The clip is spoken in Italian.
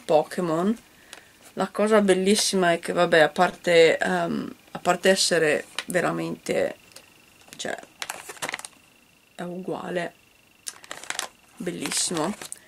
Pokémon la cosa bellissima è che vabbè a parte, um, a parte essere veramente cioè è uguale bellissimo